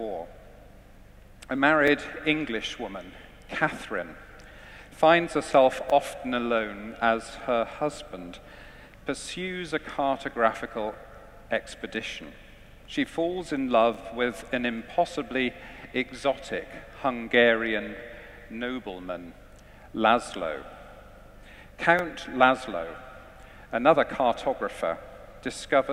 War. A married English woman, Catherine, finds herself often alone as her husband pursues a cartographical expedition. She falls in love with an impossibly exotic Hungarian nobleman, Laszlo. Count Laszlo, another cartographer, discovers